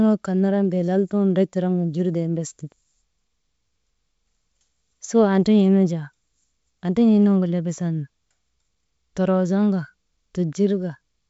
norŋak kan naran bee lal suŋ drek toroŋka njurten ti. Suu andran̰ii nu jaa, andrin̰ii nuŋgu lebesan toroo zoŋka tojir ka